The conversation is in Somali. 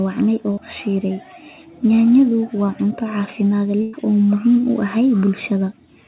Yanyada wa cunto cafimad leh oo muhim u ah bulshada